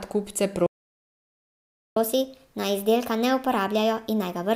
kupce prosi, naj izdelka ne uporabljajo in naj ga